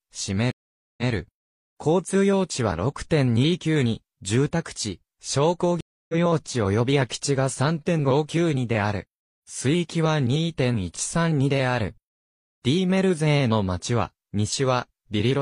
占める。交通用地は6.29に、住宅地、商工用地及び空き地が3.592である。水域は2.132である。ディーメルゼーの町は、西は、ビリロ